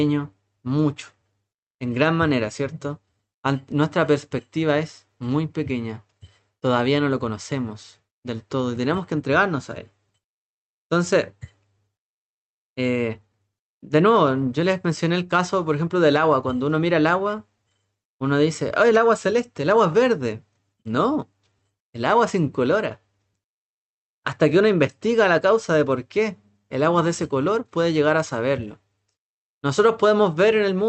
pequeño, mucho, en gran manera, ¿cierto? nuestra perspectiva es muy pequeña, todavía no lo conocemos del todo y tenemos que entregarnos a él. Entonces, eh, de nuevo, yo les mencioné el caso, por ejemplo, del agua. Cuando uno mira el agua, uno dice, oh, el agua es celeste, el agua es verde. No, el agua se incolora. Hasta que uno investiga la causa de por qué el agua de ese color puede llegar a saberlo. Nosotros podemos ver en el